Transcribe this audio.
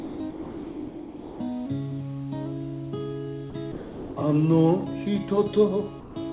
あの人と